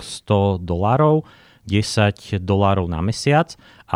100 dolarov, 10 dolárov na mesiac a